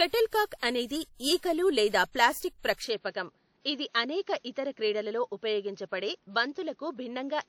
shuttlecock అనేది ఈకలు లేదా ప్లాస్టిక్ ప్రక్షేపకం, ఇది అనేక ఇతర క్రీడలలో ఉపయోగించబడే బంతులకు భిన్నంగా